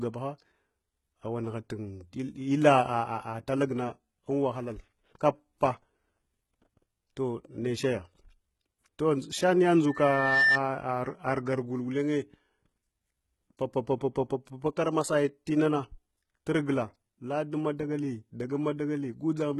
k kaabbah “toh” neche toh shamya iga rugul gulenye papa pa karmas aye tinana turgula ladun madagali daga madagali gudzahami